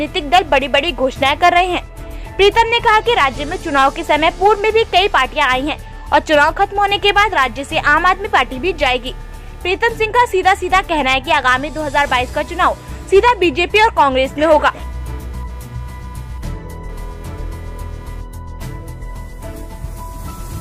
राजनीतिक दल बड़ी बड़ी घोषणाएं कर रहे हैं प्रीतम ने कहा कि राज्य में चुनाव के समय पूर्व में भी कई पार्टियां आई हैं और चुनाव खत्म होने के बाद राज्य से आम आदमी पार्टी भी जाएगी प्रीतम सिंह का सीधा सीधा कहना है की आगामी दो का चुनाव सीधा बीजेपी और कांग्रेस में होगा